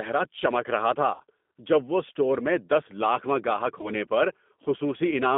چہرہ چمک رہا تھا جب وہ اسٹور میں دس لاکھ واں گاہک ہونے پر خصوصی انعام